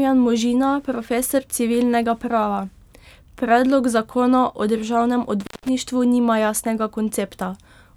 Možina, profesor civilnega prava: 'Predlog zakona o državnem odvetništvu nima jasnega koncepta.